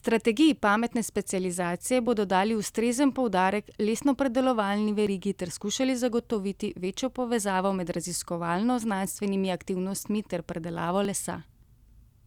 Strategiji pametne specializacije bodo dali ustrezen poudarek lesnopredelovalni verigi ter skušali zagotoviti večjo povezavo med raziskovalno znanstvenimi aktivnostmi ter predelavo lesa.